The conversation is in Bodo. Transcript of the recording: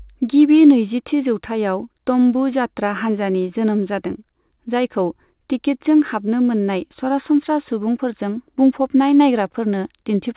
गिबि नैजिथि जौथायाव 'तम्बु' जात्रा हान्जानि जोनोम जादों, जायखौ टिकितजों हाबनो मोननाय सरासनस्रा सुबुंफोरजों बुंफबनाय नायग्राफोरनो दिन्थिफुंनाय